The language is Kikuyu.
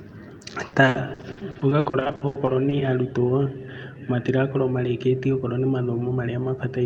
ta ũgakora okorwo nĩ arutwo matirakorwo marĩkĩtie okorwo nĩ mathomo marĩa mabataire